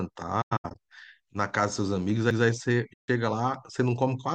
jantar na casa dos seus amigos, aí você chega lá, você não come quase